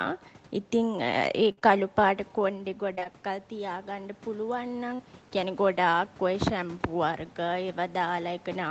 ඉතින් ඒ කළු පාට කොණ්ඩේ ගොඩක් කල් තියාගන්ඩ පුළුවන් නම්, ඒ කියන්නේ ගොඩාක් ඔය ෂැම්පු වර්ග ඒවා දාල ඒක